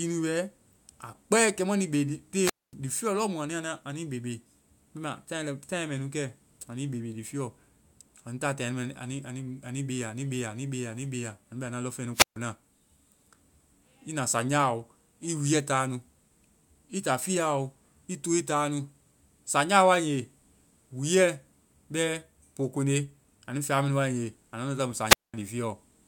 nu bɛɛ, a kpɛɛ kɛ mu anui be te Lifiɛ. o lɔɔ mu anua nua-anui bebe taaŋ mɛ nu kɛ. Anui bebe lifiɛɔ. Anu taa taaŋ mɛ nu. Anui be ya, anui be ya, anuibe ya. Anu bɛ anua lɔŋfeŋnu na. I na saŋjaɔ, i wúuɛ taa nu. i ta fiaɔ, i toe taa nu. Saŋjaɔ wae nge, wúuɛ bɛ pookonde, anu fɛa mɛ nu wae nge, anua nu wa taamu saŋja lifiɛɔ.